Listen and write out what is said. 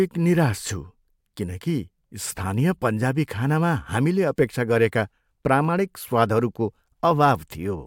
अलिक निराश छु किन कि स्थानीय पन्जाबी खानामा हामीले अपेक्षा गरेका प्रामाणिक स्वादहरूको अभाव थियो।